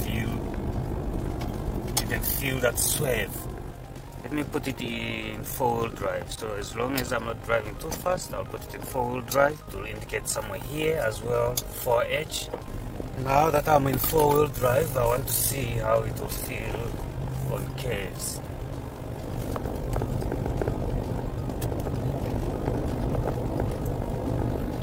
feel you can feel that swerve let me put it in four-wheel drive so as long as I'm not driving too fast I'll put it in four-wheel drive to indicate somewhere here as well 4H now that I'm in four-wheel drive I want to see how it will feel on curves